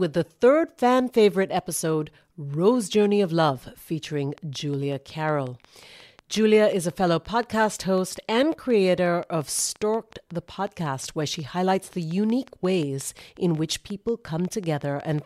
with the third fan favorite episode, Ro's Journey of Love, featuring Julia Karol. Julia is a fellow podcast host and creator of Storked the Podcast, where she highlights the unique ways in which people come together and